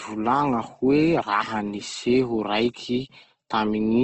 mivolagna hoe raha-niseho raiky tamy gny